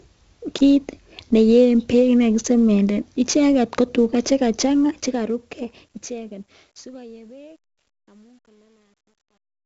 kiit ne yeen beek ne kisimenden. Icheket ko tuga che kachang'a che karubkeiy icheken, sikoyei beek amu kalale asista.